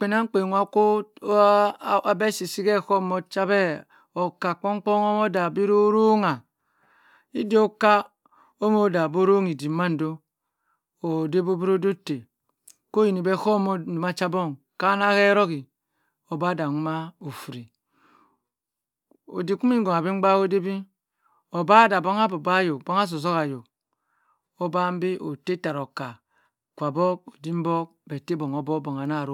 kpe kwo. Abesisi her coma sabh okar kpong kpong omo dah bo morongha idioka omoh dah bo inyodyma ndo odarobri-odey koyini okuma sabong kana lerowy obadh ma ofry, ody kimi hun gh bha ody bi obadah bong a bobayo bong asoh soah yo obam bi otey tara okar varbock odim bock bh tay bong obock, bong angha